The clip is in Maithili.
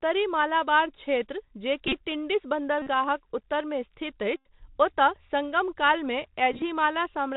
उत्तरी मालाबार क्षेत्र जे कि टिंडिस बन्दरगाहक उत्तरमे स्थित अछि ओतय, सङ्गम कालमे एझिमाला